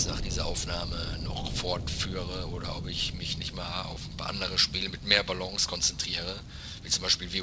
nach dieser Aufnahme noch fortführe oder ob ich mich nicht mal auf ein paar andere Spiele mit mehr Balance konzentriere, wie zum Beispiel